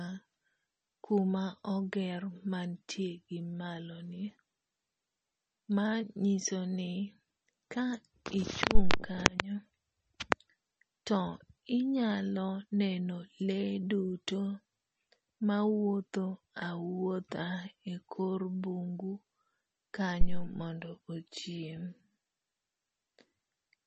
kuma oger mantie gi malo ni. Ma nyiso ni ka ichung' kanyo to inyalo neno le duto mawuotho awuotha e kor bungu kanyo mondo ochiem.